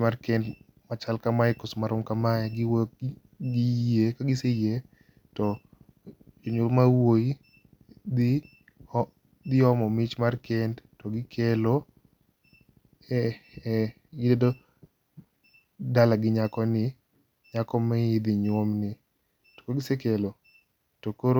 mar kend machal kamae koso marom kamae giwuoyo to giyie. Kagiseyie to jonyuol mar muoi dhi omo mich mar kend to gikelo e yudo e dala gi nyako ni. Nyako midhi nyuom ni. To kagisekelo to koro